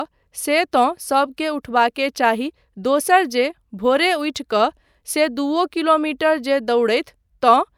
से तँ सबकेँ उठबाके चाही दोसर जे भोरे उठि कऽ से दूओ किलोमीटर जे दौड़थि तँ